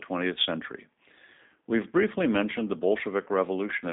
20th century. We've briefly mentioned the Bolshevik Revolution in